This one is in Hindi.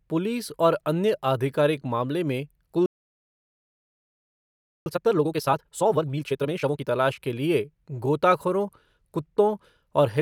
पुलिस और अन्य आधिकारिक मामले में कुल सत्तर लोगों के साथ सौ वर्ग मील क्षेत्र में शवों की तलाश के लिए गोताखोरों, कुत्तों और